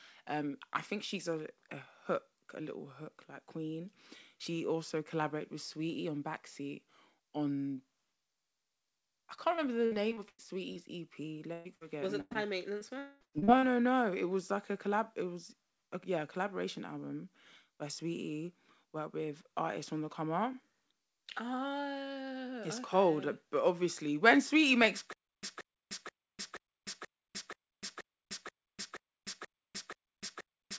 Um, I think she's a, a hook a little hook like Queen. She also collaborated with Saweetie on Backseat on I can't remember the name of Saweetie's EP. Let me go get. Was it, it the High Maintenance one? No, no, no. It was like a collab. It was a, uh, yeah, a collaboration album by Saweetie worked with artists on the come up. Oh, it's okay. cold, but obviously, when Saweetie makes good